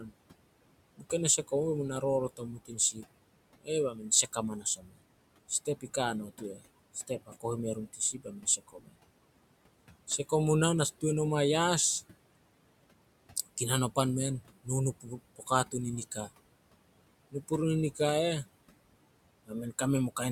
mu ken e sek omu bemu na rorot omu tin sip." Bai men sek amanas omen. Step i ka not yu eh. Step hakoh imea run tin sip bai men sek omen. Sek omu nah, na tuan oma yas, kinan opan o men numu puo katuun in nika. Nu purun nika eh, bai men kame meo kain